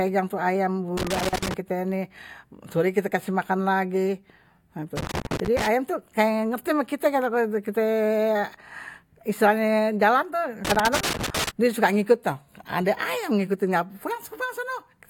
tuh ayam, buru ayam kite ini. Suri kite kasih makan lagi. Jadi ayam tu kayak ngerti sama kite. Istilahnya jalan tuh kadang-kadang dia suka ngikut tuh. Ada ayam ngikutnya.